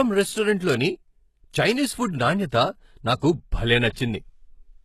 Drum రెస్టారెంట్లోని Chinese food నాణ్యత నాకు భలే నచ్చింది.